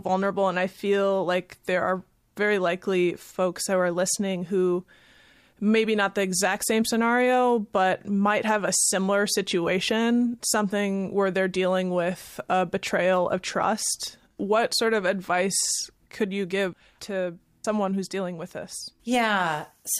vulnerable, and I feel like there are very likely folks who are listening who maybe not the exact same scenario, but might have a similar situation, something where they're dealing with a betrayal of trust. What sort of advice could you give to someone who's dealing with this? Yeah, such